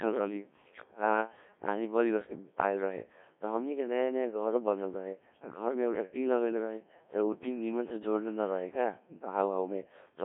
रहली। आ आंधी बरी गस्के आएल रहे, त हमनीके नाया नाया घरो बनल रहे, आ घरमे एउटा तीन लगएले रहे त उ टीन निमनसे जोरले न रहे का हाऊहाऊमे । त